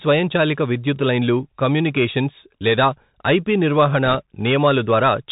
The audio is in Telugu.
స్వయంచాలిక విధ్యుత్ లైన్లు కమ్యూనికేషన్స్ లేదా ఐపి నిర్వహణ నియమాలు ద్వారా